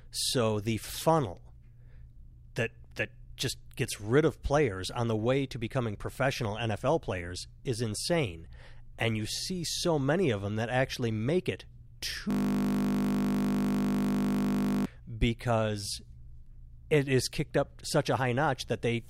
So the funnel gets rid of players on the way to becoming professional NFL players is insane. And you see so many of them that actually make it to because it is kicked up such a high notch that they